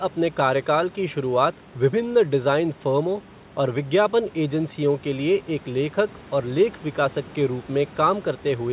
अपने कार्यकाल की शुरुआत विभिन्न डिज़ाइन फ़र्मों और विज्ञापन एजेंसियों के लिए एक लेखक और लेख विकासक के रूप में काम करते हुए